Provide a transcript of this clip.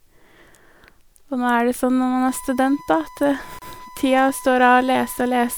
Og nå er det sånn når man er student, da, at tida står av å lese og lese